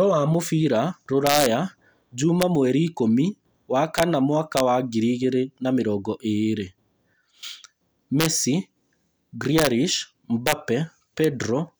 wa mũbira rũraya juma mweri ikũmi wakana mwaka wa ngiri igĩrĩ na mĩrongo ĩĩrĩ: Messi, Grealish, Mbappe, Pedro,